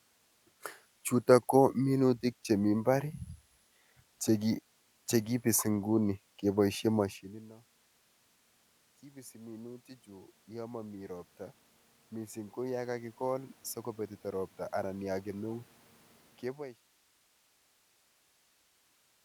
Chutok ko minutik chemi mbar i, chekipisi nguni kepoishe mashinino. Kipisi minutichu yomami ropta mising ko yakakikol sikopetito ropta anan ya kemeut kepoishe mashinini kopis